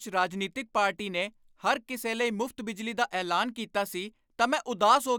ਰਾਜਨੀਤਿਕ ਪਾਰਟੀ ਨੇ ਹਰ ਕਿਸੇ ਲਈ ਮੁਫ਼ਤ ਬਿਜਲੀ ਦਾ ਐਲਾਨ ਕੀਤਾ ਸੀ ਤਾਂ ਮੈਂ ਉਦਾਸ ਹੋ